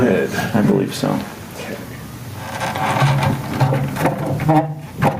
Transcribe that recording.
lid. I, I believe so.